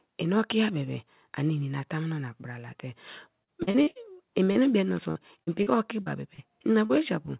Iniokia bebe ani ine na tamuno na tamuno na bra late meni imeni be menso ipiki oki ma bebe ina bue japu